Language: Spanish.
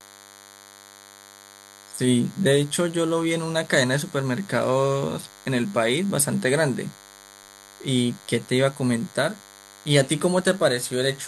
Sí, de hecho yo lo vi en una cadena de supermercados en el país bastante grande. y qué te iba a comentar. ¿Y a ti cómo te pareció el hecho